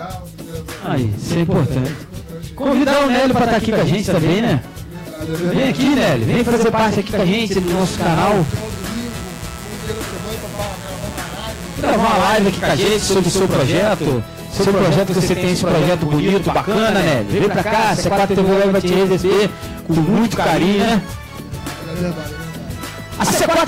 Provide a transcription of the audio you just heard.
Aí, ah, é isso é importante. Convidar o Nélio para estar tá tá aqui com a gente também, né? né? Vem aqui, Nélio. Vem fazer parte aqui com a gente do nosso canal. Gravar uma live aqui com a gente sobre o seu projeto. Seu projeto que você tem, esse projeto bonito, bacana, Nélio. Vem pra cá, C4 TV vai te receber com muito carinho, né? É né? valeu. A C4